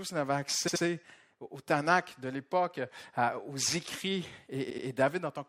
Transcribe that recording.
n'avaient accès au Tanakh de l'époque, euh, aux écrits, et, David, en tant que